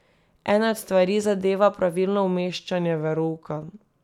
Ena od stvari zadeva pravilno umeščanje verouka.